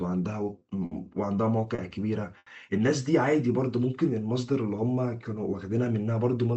وعندها وعندها مواقع كبيرة الناس دي عادي برضو ممكن المصدر اللي هم كانوا واخدينها منها برضو